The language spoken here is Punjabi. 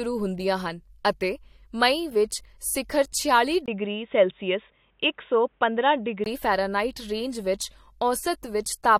ਹੁੰਦੀਆਂ ਹਨ, ਅਤੇ ਮਈ ਵਿੱਚ ਸਿਖਰ ਛਿਆਲ਼ੀ ਡਿਗਰੀ ਸੈਲਸੀਅਸ ਇਕ ਸੌ ਪੰਦਰਾਂ ਡਿਗਰੀ ਫਾਰਨਹਾਈਟ ਰੇਂਜ ਵਿੱਚ ਔਸਤ ਉੱਚ